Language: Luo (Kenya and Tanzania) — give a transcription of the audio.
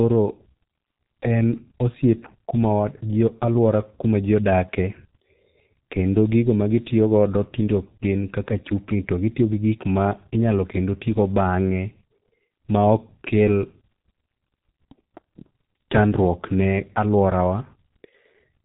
koro en osiep kuma kuma ji aluora kuma ji odake. Kendo gigo ma gitiyogodo tinde ok gin kaka chupni to gitiyo gi gik ma inyalo kendo ti go bang'e ma ok kel chandruok ne aluorawa.